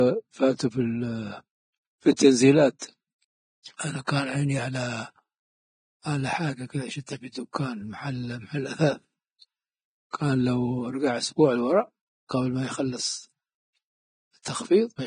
فاته في التنزيلات. كان عيني على حاجة كذا شفتها في دكان، محل اثاث كان لو رجع اسبوع للوراء قبل ما يخلص التخفيض